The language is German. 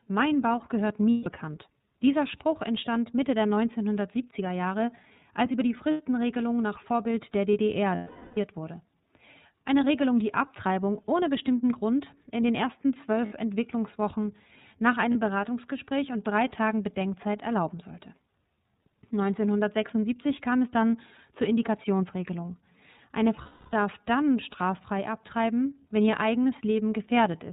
Mein Bauch gehört mir bekannt. Dieser Spruch entstand Mitte der 1970er Jahre, als über die Fristenregelung nach Vorbild der DDR diskutiert wurde. Eine Regelung, die Abtreibung ohne bestimmten Grund in den ersten zwölf Entwicklungswochen nach einem Beratungsgespräch und drei Tagen Bedenkzeit erlauben sollte. 1976 kam es dann zur Indikationsregelung. Eine Frau darf dann straffrei abtreiben, wenn ihr eigenes Leben gefährdet